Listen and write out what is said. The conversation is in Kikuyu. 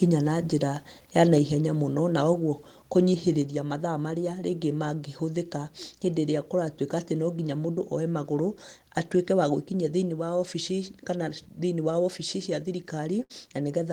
na njĩra ya naihenya mũno, na ũguo kũnyihĩrĩria mathaa marĩa nĩngĩ mangĩhũthĩka hĩndĩ ĩrĩa kũratuĩka no nginya mũndũ oye magũrũ, atũĩke wa gũĩkinyia thĩiniĩ wobici kana thĩiniĩ wa wobici cia thirikari, na nĩgetha